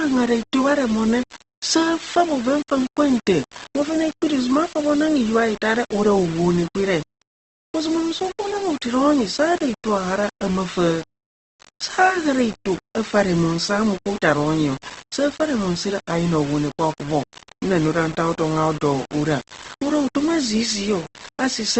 haraito bha remon re saa faa bhoven fa kwan taa, bhoven ikpunizuma foo naang hiyubha hitaa re, ora hrowo naa kwere ozamo onoo sokubho nane hothere onyi saara hito ahara hamafaa, saa faa remon saa mo ku taa ronyio, saa faa remon see re ayima saa hoowoone kwa kuba, nene ora nta olom aodoo hora, ora otom a zizii